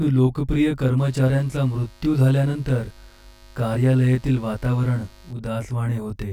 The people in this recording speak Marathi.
लोकप्रिय कर्मचाऱ्यांचा मृत्यू झाल्यानंतर कार्यालयातील वातावरण उदासवाणे होते.